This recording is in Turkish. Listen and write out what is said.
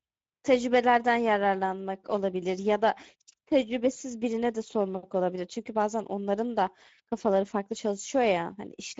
tecrübelerden yararlanmak olabilir ya da tecrübesiz birine de sormak olabilir. Çünkü bazen onların da kafaları farklı çalışıyor ya. Hani işle